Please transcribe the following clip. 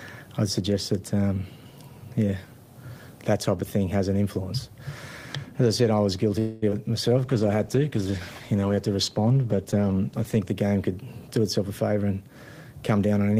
I'd suggest that, um, yeah, that type of thing has an influence. As I said, I was guilty of it myself because I had to, because you know we had to respond. But um, I think the game could do itself a favour and come down on